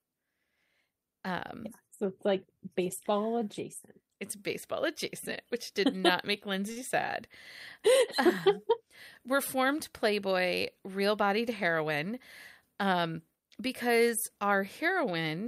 Um, yeah, so it's like baseball adjacent. It's baseball adjacent, which did not make Lindsay sad. Um, reformed Playboy, real bodied heroine, um, because our heroine,